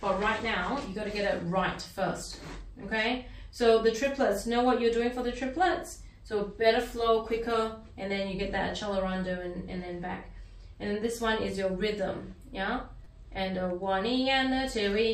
but right now you gotta get it right first. Okay. So the triplets, know what you're doing for the triplets. So better flow, quicker, and then you get that chaturanga and, and then back. And then this one is your rhythm, yeah? And a one e and a two e